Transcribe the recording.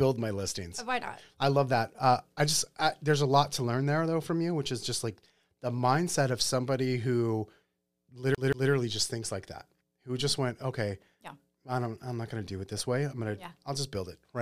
build my listings. Why not? I love that. Uh, I just, I, there's a lot to learn there though from you, which is just like the mindset of somebody who literally just thinks like that, who just went, okay, yeah. I don't, I'm not going to do it this way. I'm going to, yeah. I'll just build it. Right.